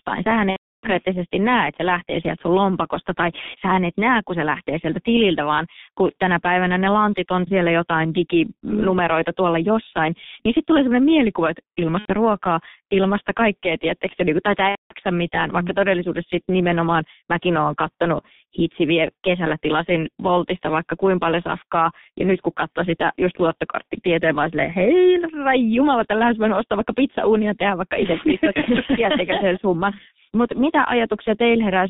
Sähän konkreettisesti näe, että se lähtee sieltä sun lompakosta tai sähän et näe, kun se lähtee sieltä tililtä, vaan kun tänä päivänä ne lantit on siellä jotain diginumeroita mm. tuolla jossain, niin sitten tulee semmoinen mielikuva, että ilmasta ruokaa, ilmasta kaikkea, tiettekö niin tai tämä maksa mitään, vaikka mm. todellisuudessa sitten nimenomaan mäkin olen kattonut hitsivie kesällä tilasin Voltista vaikka kuin paljon safkaa ja nyt kun katsoo sitä just luottokorttitietoja, mä oon silleen, hei jumala, tällä olisi voinut ostaa vaikka pizzauuni huomio tehdä vaikka itse pizzat, tiedättekö sen summan. Mutta mitä ajatuksia teillä herää